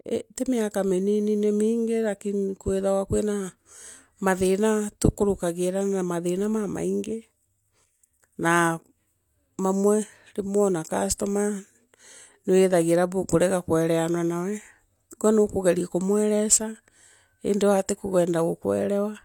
Ti miaka minini ni mingi rakini ikwithaira kwina mathina tukurukaira na mathira mamaingi na mamwe ona customer nwithagirwa bukurega kwereanwa nawe gwe nukugeria kumweresa. iindi we atikwenda guukwerewa.